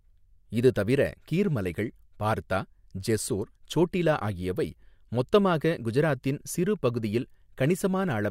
இது தவிர கீர் மலைகள், பார்தா, ஜெஸ்ஸோர், சோட்டிலா ஆகியவை மொத்தமாக குஜராத்தின் சிறு பகுதியில் கணிசமான